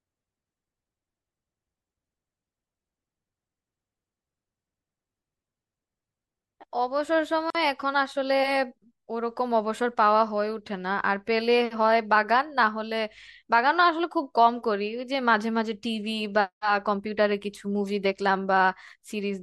অবসর সময় এখন আসলে ওরকম অবসর পাওয়া হয়ে ওঠে না আর পেলে হয় বাগান না হলে বাগানও আসলে খুব কম করি ওই যে মাঝে মাঝে টিভি বা কম্পিউটারে কিছু মুভি দেখলাম বা সিরিজ